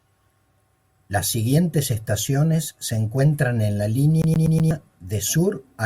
Las siguientes estaciones se encuentran en la línea, de sur a